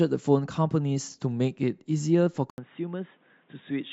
the phone companies to make it easier for consumers to switch